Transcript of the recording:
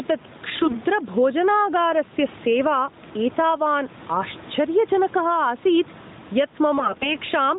एतत् क्षुद्रभोजनागारस्य सेवा एतावान् आश्चर्यजनकः आसीत् यत् मम अपेक्षाम्